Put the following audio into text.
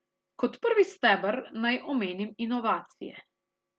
Kot prvi steber naj omenim inovacije.